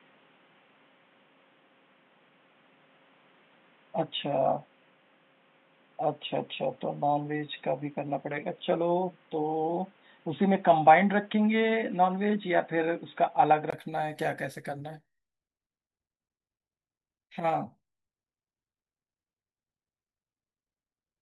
अच्छा अच्छा अच्छा तो नॉन वेज का भी करना पड़ेगा चलो तो उसी में कंबाइंड रखेंगे नॉन वेज या फिर उसका अलग रखना है क्या कैसे करना है हाँ